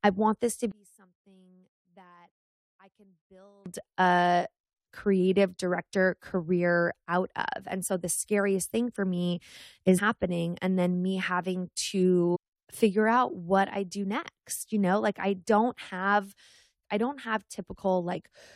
I want this to be something that I can build a creative director career out of. And so the scariest thing for me is happening and then me having to figure out what I do next, you know? Like I don't have I don't have typical like